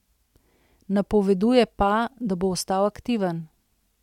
Napoveduje pa, da bo ostal aktiven.